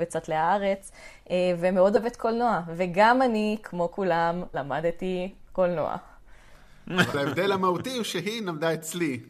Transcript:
קצת להארץ, ומאוד אוהבת קולנוע. וגם אני, כמו כולם, למדתי קולנוע. ההבדל המהותי הוא שהיא למדה אצלי.